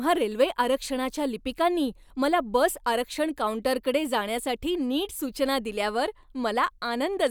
railway आरक्षणाच्या लिपिकांनी मला बस आरक्षण काऊंटरकडे जाण्यासाठी नीट सूचना दिल्यावर मला आनंद